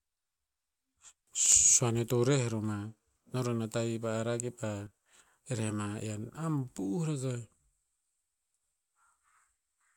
suan neo to reh roma. No rona tahi pa ara kipa reh ma ian abuh rakah.